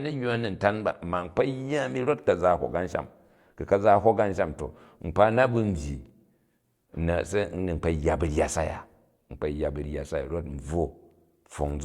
a̱weywu a ni tan ba, ma n kpo yya ani rot kəza a hok ansham. Ku̱ ka̱za a hok ansham to, nkoa na̱ bu n byyi, n ni kpo yya ba rya sai a, n kpo ryya bu rya sai rot n bvwo pfong